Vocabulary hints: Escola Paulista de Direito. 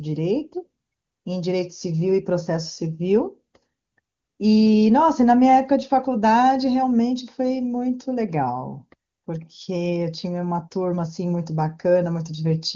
Direito, em Direito Civil e Processo Civil. E, nossa, e na minha época de faculdade realmente foi muito legal, porque eu tinha uma turma assim muito bacana, muito